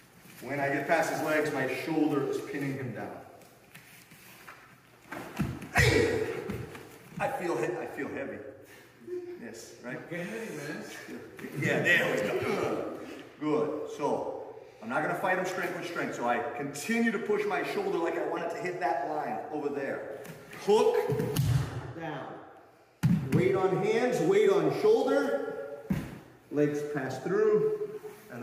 When I get past his legs, my shoulder is pinning him down. I feel, I feel heavy. Yes, right? yeah, there we go. Good. So, I'm not going to fight him strength with strength. So, I continue to push my shoulder like I want it to hit that line over there. Hook. Down. Weight on hands, weight on shoulder. Legs pass through. And